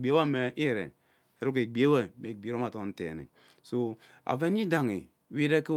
nwe ive eruk egbi uwe mme egbi irome adan deene so oven yidahi we ire ge